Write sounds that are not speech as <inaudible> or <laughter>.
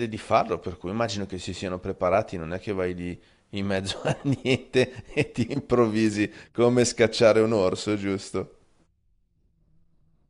di farlo, per cui immagino che si siano preparati, non è che vai lì in mezzo <laughs> a niente e ti improvvisi come scacciare un orso, giusto?